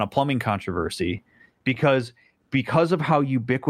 a plumbing controversy because because of how ubiquitous social